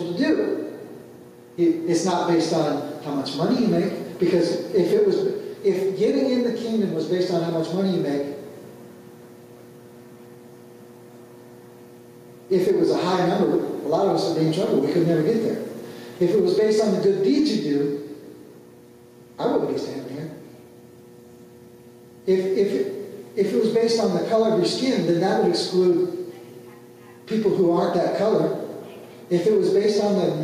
to do. It's not based on how much money you make, because if it was, if getting in the kingdom was based on how much money you make, if it was a high number, a lot of us would be in trouble. We could never get there. If it was based on the good deeds you do, I wouldn't be standing here. If, if, if it was based on the color of your skin, then that would exclude people who aren't that color if it was based on the